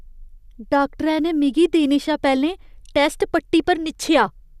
डाक्टरै ने मिगी देने शा पैह्लें टैस्ट पट्टी पर निच्छेआ।